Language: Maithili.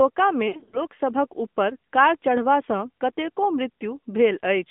अनचौकमे लोकसभक ऊपर कार चढ़बासँ कतेको मृत्यु भेल अछि।